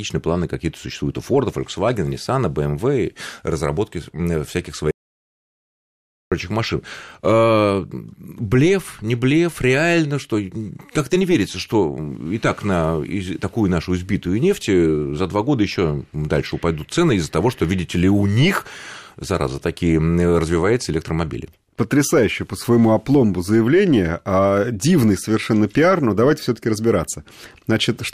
планы какие-то существуют у Форда, Volkswagen, Nissan, BMW, разработки всяких всяких своих прочих машин. А, блеф, не блеф, реально, что как-то не верится, что и так на такую нашу избитую нефть э, за два года еще дальше упадут цены из-за того, что, видите ли, у них, зараза, такие развиваются электромобили потрясающее по своему опломбу заявление, а дивный совершенно пиар, но давайте все-таки разбираться. Значит, что